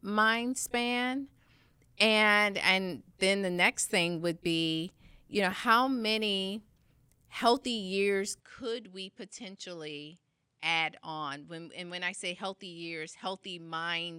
mind span? And and then the next thing would be, you know, how many healthy years could we potentially add on when and when I say healthy years, healthy mind